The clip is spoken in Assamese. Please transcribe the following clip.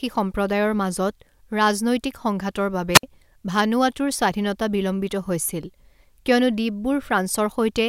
সম্প্ৰদায়ৰ মাজত ৰাজনৈতিক সংঘাতৰ বাবে ভানুৱাটুৰ স্বাধীনতা বিলম্বিত হৈছিল কিয়নো দ্বীপবোৰ ফ্ৰান্সৰ সৈতে